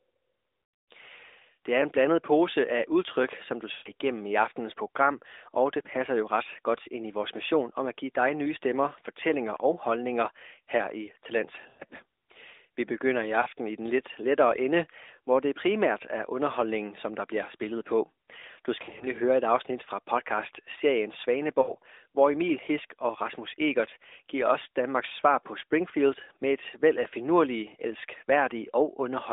Det er en blandet pose af udtryk, som du igennem i aftenens program, og det passer jo ret godt ind i vores mission om at give dig nye stemmer, fortællinger og holdninger her i Talents Vi begynder i aften i den lidt lettere ende, hvor det primært er underholdningen, som der bliver spillet på. Du skal nemlig høre et afsnit fra podcast-serien Svaneborg, hvor Emil Hisk og Rasmus Egert giver os Danmarks svar på Springfield med et væld af finurlige, elskværdige og underholdende